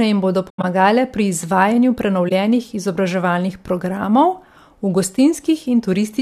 jim bodo pomagale pri izvajanju prenovljenih izobraževalnih programov v gostinskih in turističnih